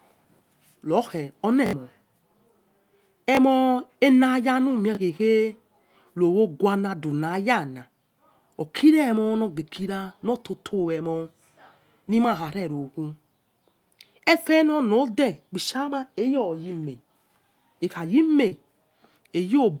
nokhe olemo, emo ehlaya lu mere eghe ro pghua dunaya na, orkici emo noghe kira no toto emo nima khare ro khu. Efe, no lode ikpishama eyo yime ekha yime, eyo